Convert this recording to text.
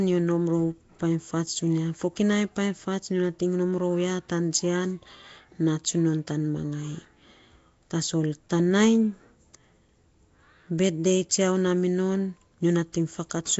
nyo nom rou painy fats tsunia, fokinai painy fats nyo nating nom ror ya tan jian naa tsun non tana mangai, tasol tan nainy. bet dei tsiauu naa minon nyo nating fakats tsun